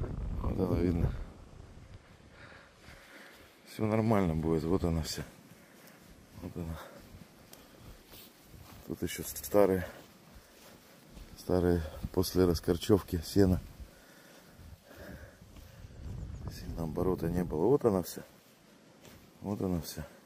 она видно. Все нормально будет. Вот она вся. Вот она. Тут еще старые, старые после раскорчевки сена оборота не было. Вот она вся. Вот она вся.